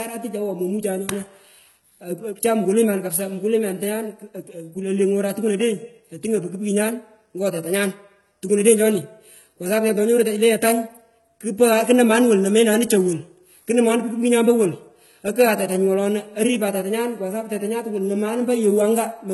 tuch awowo momuchanye nyona ochan mkulimayan kapsa ukulima tonyan onyoran tukun odeny otungon puki pukinyan ngo telanyan tukun odeny honi kwa sapu ye tonyo runyi kupo kunomanu kunomenanu cho wolu kuno mwanu puki pukinyan mpowolu akaghan tetanyu bolona oripan tetanyan kwa sapu tetanyan nomwanu tukul ompo yewu anga